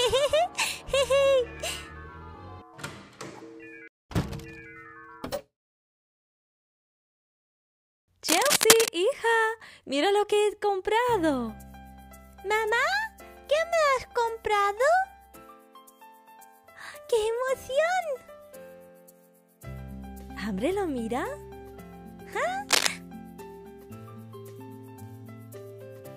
Chelsea, hija, mira lo que he comprado. Mamá, ¿qué me has comprado? ¡Ah, ¡Qué emoción! ¿Hambre lo mira? ¿Ah?